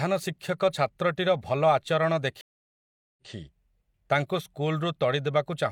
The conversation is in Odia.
ଶିକ୍ଷକ ଛାତ୍ରଟିର ଭଲ ଆଚରଣ ଦେଖି, ତାଙ୍କୁ ସ୍କୁଲ୍‌ରୁ ତଡ଼ିଦେବାକୁ